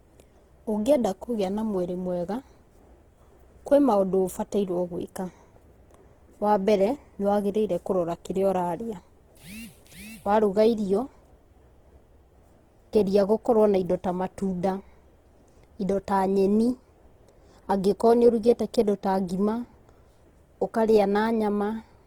Ũngĩenda kũgĩa na mwĩrĩ mwega, kwĩ maũndũ ũbatairwo gwĩka. Wa mbere, nĩ wagĩrĩirwo kũrora kĩrĩa ũrarĩa. Waruga irio, geria gũkorwo na indo ta matunda, indo ta nyeni, angĩkorwo nĩ ũrugĩte kĩndũ ta ngima, ũkarĩa na nyama